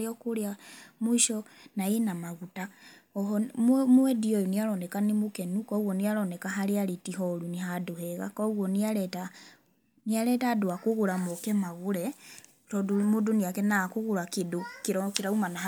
o kũrĩa mũico na ĩna maguta.O ho mwendi ũyũ nĩ aroneka nĩ mũkenu kwoguo nĩ aroneka harĩa arĩ ti horu, nĩ handũ hega. Kwoguo nĩ arenda, nĩ arenda andũ a kũgũra mooke magũre tondũ mũndũ nĩ akenaga kũgũra kĩndũ kĩraũmana